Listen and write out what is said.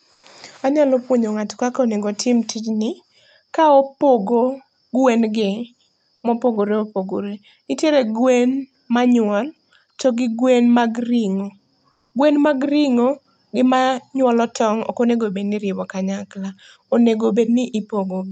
Anyalo puonjo ngato kaka onego otim tijni ka opogo gwen gi ma opogore opogore. Nitiere gwen manyuol togi gwen mag ringo. Gwen mag ringo gi manyuolo tong ok onego iriwo kanyakla, onego obed ni ipogo